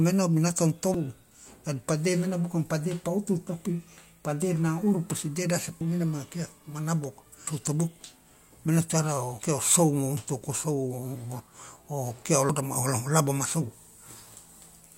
maena binatang tomo jadi padehe magena bukan padehe tapi pa utu tapi padehe de nanga uru posi deda so maena ma kiaku ma nabo sou tobuku mane cara o kia sou untuk untuk o sou o kia o loloda ma laba ma sou.